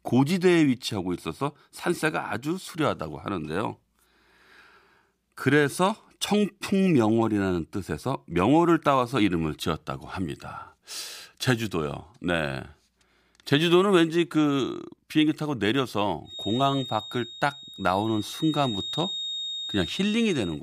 고지대에 위치하고 있어서 산세가 아주 수려하다고 하는데요. 그래서 청풍명월이라는 뜻에서 명월을 따와서 이름을 지었다고 합니다. 제주도요. 네. 제주도는 왠지 그 비행기 타고 내려서 공항 밖을 딱 나오는 순간부터 그냥 힐링이 되는